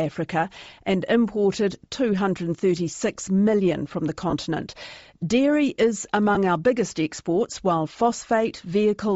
Africa and imported 236 million from the continent. Dairy is among our biggest exports, while phosphate, vehicles,